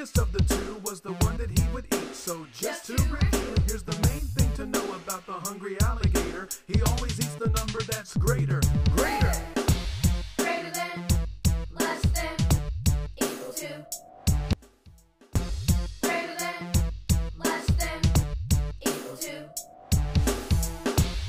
of the two was the one that he would eat. So just, just to, to hater. He always eats the number that's greater. Greater! Greater than, less than, equal to. Greater than, less than, equal to.